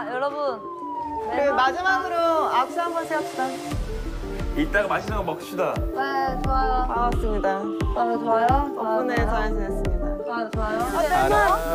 여러분. 그 네, 그 마지막으로 악수 한번 세웁시다. 이따가 맛있는 거 먹읍시다. 네 좋아요. 반갑습니다. 아 좋아요. 덕분에 잘 지냈습니다. 아, 좋아요 좋아요.